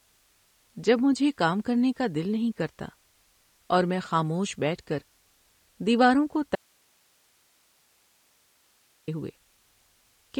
جب مجھے کام کرنے کا دل نہیں کرتا اور میں خاموش بیٹھ کر دیواروں کو ہوئے کہ